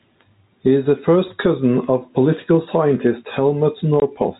He is a first cousin of political scientist Helmut Norpoth.